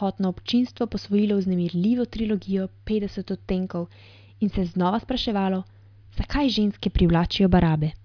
pohotno občinstvo posvojilo vznemirljivo trilogijo Petdeset odtenkov in se znova spraševalo, zakaj ženske privlačijo barabe.